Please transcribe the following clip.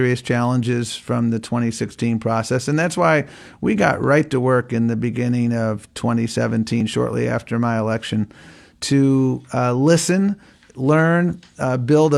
serious challenges from the 2016 process, and that's why we got right to work in the beginning of 2017, shortly after my election, to uh, listen, learn, uh, build a